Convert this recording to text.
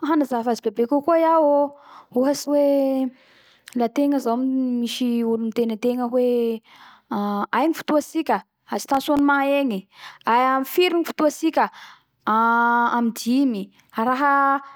hanazava azy bebe kokoa iaho o ohatsy hoe la tegna zao misy olo miteny ategna hoe an aia ny fotoa tsika: Stationnement egny; amy firy fotoa tsika ann amy dimy raha